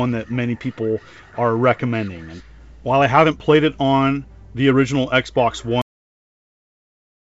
that many people are recommending and while i haven't played it on the original xbox one